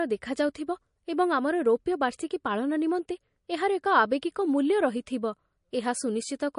ଦେଖାଯାଉଥିବ ଏବଂ ଆମର ରୌପ୍ୟ ବାର୍ଷିକୀ ପାଳନ ନିମନ୍ତେ ଏହାର ଏକ ଆବେଗିକ ମୂଲ୍ୟ ରହିଥିବ, ଏହା ସୁନିଶ୍ଚିତ